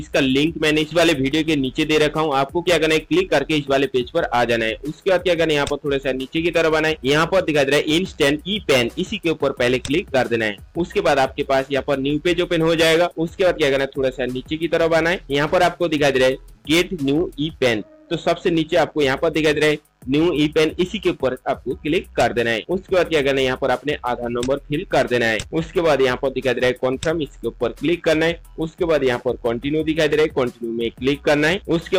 इसका लिंक मैंने इस वाले वीडियो के नीचे दे रखा हूँ आपको क्या करना है क्लिक करके इस वाले पेज पर आ जाना है उसके बाद क्या करना है यहाँ पर थोड़ा सा नीचे की तरफ आना है यहाँ पर दिखा दे रहा है इंस्टेंट ई पेन इसी के ऊपर पहले क्लिक कर देना है उसके बाद आपके पास यहाँ पर न्यू पेज ओपन हो जाएगा उसके बाद क्या करना है थोड़ा सा नीचे की तरफ आना है यहाँ पर आपको दिखाई दे रहा है गेट न्यू ई पेन तो सबसे नीचे आपको यहाँ पर दिखाई दे रहा है न्यू ई पेन इसी के ऊपर आपको क्लिक कर देना है उसके बाद क्या करना है यहाँ पर आपने आधार नंबर फिल कर देना है उसके बाद यहाँ पर दिखाई दे रहा है कॉन्फर्म इसके ऊपर क्लिक करना है उसके बाद यहाँ पर कंटिन्यू दिखाई दे रहा है कंटिन्यू में क्लिक करना है उसके